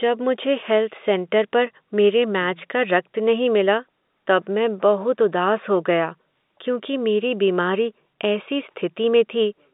जब मुझे health centre पर मेरे मैच का रक्त नहीं मिला तब मैं बहुत उदास हो गया, क्योंकि मेरी बीमारी ऐसी स्थिति में थी